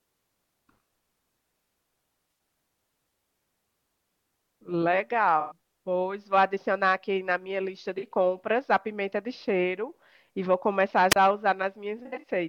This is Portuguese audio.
Legal. Pois vou adicionar aqui na minha lista de compras a pimenta de cheiro e vou começar já a usar nas minhas receitas.